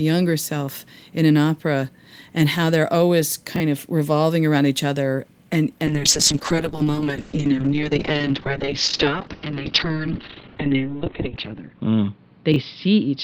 younger self, in an opera, and how they're always kind of revolving around each other. And, and there's this incredible moment, you know, near the end where they stop and they turn and they look at each other. Mm. They see each